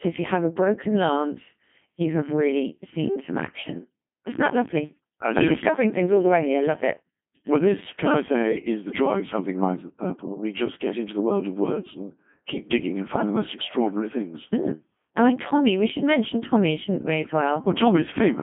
So, if you have a broken lance, you have really seen some action. Isn't that lovely? I'm discovering lovely. things all the way here. Love it. Well, this, can I say, is the joy of Something Rhymes with Purple. We just get into the world of words and keep digging and find the most extraordinary things. Mm. Oh, and Tommy. We should mention Tommy, shouldn't we, as well? Well, Tommy's